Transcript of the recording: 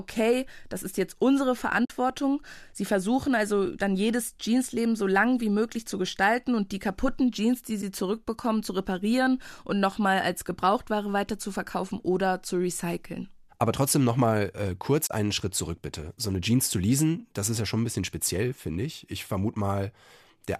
okay, das ist jetzt unsere Verantwortung. Sie versuchen also dann jedes Jeansleben so lang wie möglich zu gestalten und die kaputten Jeans, die sie zurückbekommen, zu reparieren und nochmal als Gebrauchtware weiter zu verkaufen oder zu recyceln. Aber trotzdem nochmal äh, kurz einen Schritt zurück, bitte. So eine Jeans zu leasen, das ist ja schon ein bisschen speziell, finde ich. Ich vermute mal, der